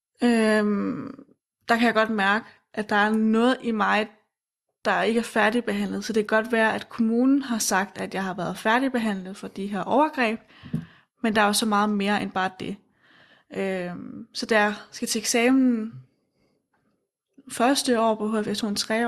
Øhm, der kan jeg godt mærke, at der er noget i mig, der ikke er færdigbehandlet. Så det kan godt være, at kommunen har sagt, at jeg har været færdigbehandlet for de her overgreb, men der er jo så meget mere end bare det. Øhm, så der skal til eksamen første år på HF, jeg tog en treårig